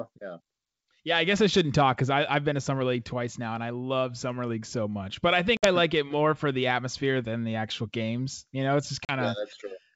yeah. Yeah, I guess I shouldn't talk because I've been to summer league twice now, and I love summer league so much. But I think like it more for the atmosphere than the actual games. You know, it's just kind of yeah, that's true.